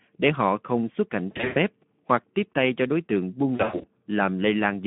để họ không xuất cảnh trái phép hoặc tiếp tay cho đối tượng buôn lậu làm lây lan